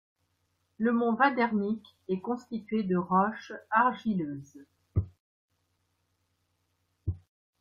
Le mont Vadernik est constitué de roches argileuses.